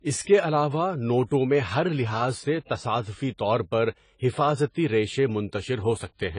اس کے علاوہ، نوٹوں میں ہر لحاظ سے تصادفی طور پر حفاظتی ریشے منتشر ہو سکتے